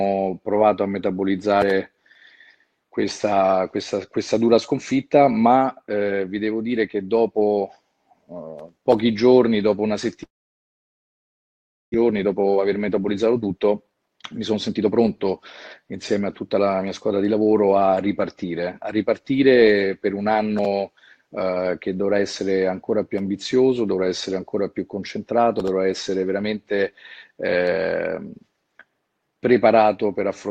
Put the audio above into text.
provato a metabolizzare questa, questa, questa dura sconfitta, ma eh, vi devo dire che dopo eh, pochi giorni, dopo una settimana, giorni, dopo aver metabolizzato tutto, mi sono sentito pronto insieme a tutta la mia squadra di lavoro a ripartire, a ripartire per un anno eh, che dovrà essere ancora più ambizioso, dovrà essere ancora più concentrato, dovrà essere veramente eh, preparato per